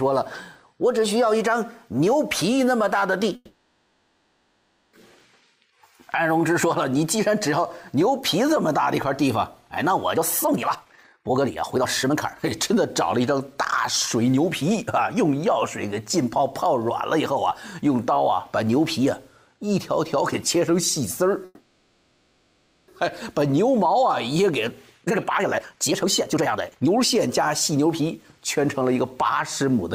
说了：“我只需要一张牛皮那么大的地。”安荣之说了：“你既然只要牛皮这么大的一块地方，哎，那我就送你了。”伯格里啊，回到石门槛儿，嘿，真的找了一张大水牛皮啊，用药水给浸泡泡软了以后啊，用刀啊把牛皮啊一条条给切成细丝儿，哎，把牛毛啊也给这给拔下来，结成线，就这样的牛线加细牛皮圈成了一个八十亩的